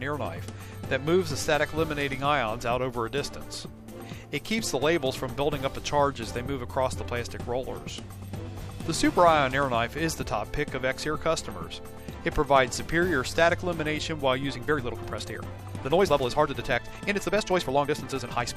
air knife that moves the static eliminating ions out over a distance. It keeps the labels from building up a charge as they move across the plastic rollers. The super ion air knife is the top pick of EXAIR customers. It provides superior static elimination while using very little compressed air. The noise level is hard to detect, and it's the best choice for long distances and high